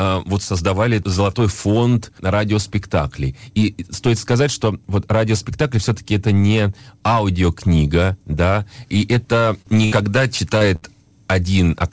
вот создавали золотой фонд радиоспектаклей. И стоит сказать, что вот радиоспектакль все-таки это не аудиокнига, да, и это никогда читает один